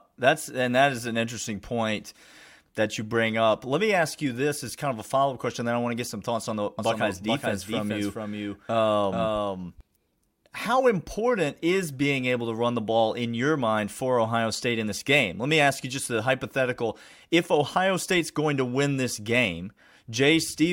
that's and that is an interesting point that you bring up. Let me ask you this as kind of a follow up question. Then I want to get some thoughts on the Buckeyes defense from you. Um, how important is being able to run the ball in your mind for Ohio State in this game? Let me ask you just a hypothetical. If Ohio State's going to win this game, Jay Stevens